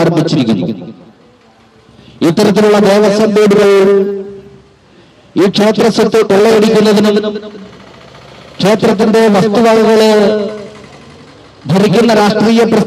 ആരംഭിച്ചിരിക്കുന്നു ഇത്തരത്തിലുള്ള ദേവസ്വം ബോർഡുകൾ ഈ ക്ഷേത്ര സ്വത്ത് കൊള്ളയടിക്കുന്നതിനും ക്ഷേത്രത്തിന്റെ വസ്തുവകകളെ ഭരിക്കുന്ന രാഷ്ട്രീയ